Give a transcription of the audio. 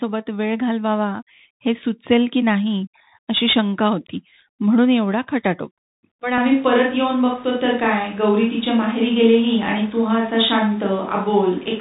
वेळ घालवावा हे सुचेल की नाही अशी शंका होती म्हणून एवढा खटाटोप पण आम्ही परत येऊन बघतो तर काय गौरी तिच्या माहेरी गेलेली आणि तू हा असा शांत अबोल